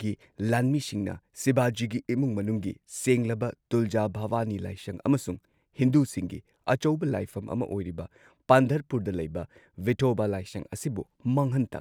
ꯂꯥꯟꯃꯤꯁꯤꯡꯅ ꯁꯤꯕꯥꯖꯤꯒꯤ ꯏꯃꯨꯡ ꯃꯅꯨꯡꯒꯤ ꯁꯦꯡꯂꯕ ꯇꯨꯜꯖꯥ ꯚꯕꯅꯤ ꯂꯥꯢꯁꯪ ꯑꯃꯁꯨꯡ ꯍꯤꯟꯗꯨꯁꯤꯡꯒꯤ ꯑꯆꯧꯕ ꯂꯥꯏꯐꯝ ꯑꯃ ꯑꯣꯏꯔꯤꯕ ꯄꯥꯟꯙꯔꯄꯨꯔꯗ ꯂꯩꯕ ꯚꯤꯊꯣꯕ ꯂꯥꯏꯁꯪ ꯑꯁꯤꯕꯨ ꯃꯥꯡꯍꯟ